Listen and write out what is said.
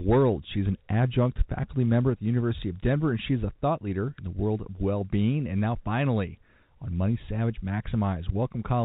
World. She's an adjunct faculty member at the University of Denver, and she's a thought leader in the world of well being. And now, finally, on Money Savage Maximize. Welcome,